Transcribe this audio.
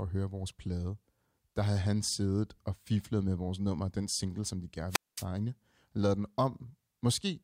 at høre vores plade, der havde han siddet og fiflet med vores nummer, den single, som de gerne signe, og lavet den om. Måske